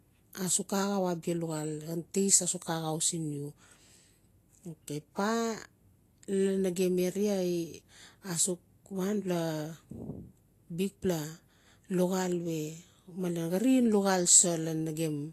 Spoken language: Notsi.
axau abia luxaal xhan taste asuk axau sin iu okay paa lalan nagem area asuk wanpela bukpela luxaal we malen xarin luxaal so lan